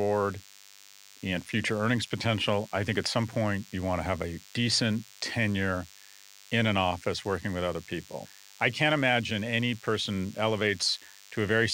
reward and future earnings potential, I think at some point you want to have a decent tenure in an office working with other people. I can't imagine any person elevates to a very